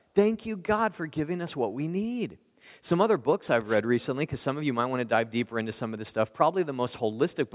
Thank you, God, for giving us what we need. Some other books I've read recently, because some of you might want to dive deeper into some of this stuff. Probably the most holistic